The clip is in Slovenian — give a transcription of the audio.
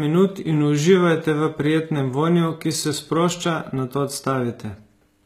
minut in uživajte v prijetnem vonju, ki se sprošča, nato odstavite.